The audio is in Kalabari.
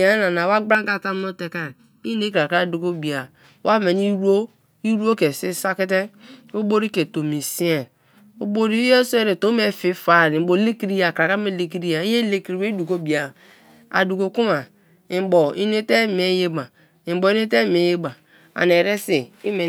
yerina na wa gbran ngan tamuno teke ini krakra du kobia wa meni iro, iro ke si sa kite obori ke tomi sai obori ke tomi siai obori iye so re tombo mi fia fa mbo lekri ya kra kra me lekri ya iyeri le kri wer i duko bia duko kuma mbo neite mei ye mbo ineite ye ba ani eresi imeni